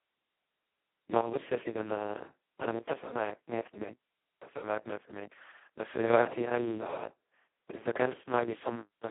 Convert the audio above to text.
ما هو بص يا سيدي انا انا متفق معاك 100% متفق معاك 100% بس دلوقتي هل الذكاء الاصطناعي بيصمم